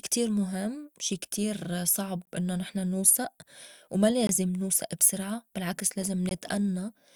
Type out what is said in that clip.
كتير مُهم شي كتير صعب إنّو نحن نوسئ وما لازم نوسئ بسرعة بالعكس لازم نتئنّى،